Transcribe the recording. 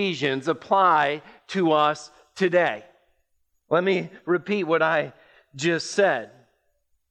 Ephesians apply to us today? Let me repeat what I just said.